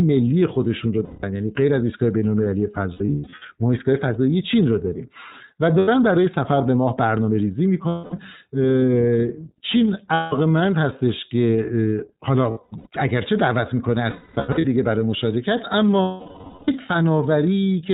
ملی خودشون رو دارن یعنی غیر از ایستگاه بین‌المللی فضایی ما ایستگاه فضایی چین رو داریم و دارن برای سفر به ماه برنامه ریزی میکنن چین علاقمند هستش که حالا اگرچه دعوت میکنه از کشورهای دیگه برای مشارکت اما یک فناوری که